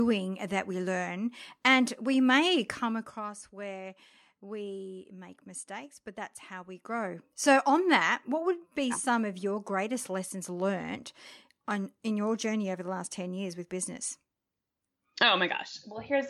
doing that we learn. And we may come across where we make mistakes, but that's how we grow. So on that, what would be some of your greatest lessons learned on, in your journey over the last 10 years with business? Oh my gosh. Well, here's